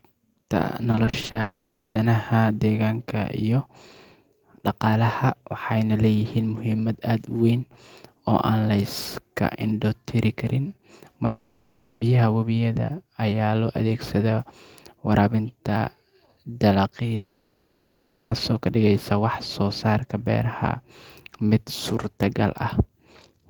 nolosha aadanaha, deegaanka, iyo dhaqaalaha, waxayna leeyihiin muhiimad aad u weyn oo aan la iska indho tiri karin. biyaha webiyada ayaa loo adeegsadaa waraabinta dalagyada, taasoo ka dhigaysa wax-soo-saarka beeraha mid suurtagal ah,